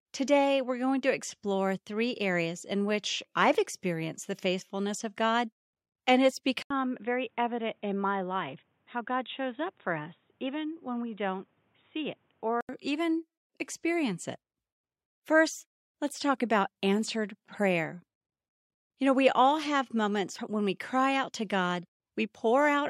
Today, we're going to explore three areas in which I've experienced the faithfulness of God, and it's become very evident in my life how God shows up for us, even when we don't see it or even experience it. First, let's talk about answered prayer. You know, we all have moments when we cry out to God we pour out